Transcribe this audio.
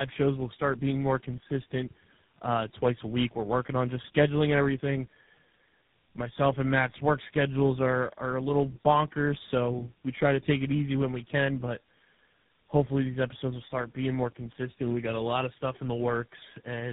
shows will start being more consistent uh, twice a week. We're working on just scheduling and everything myself and Matt's work schedules are are a little bonkers, so we try to take it easy when we can, but hopefully these episodes will start being more consistent. We got a lot of stuff in the works and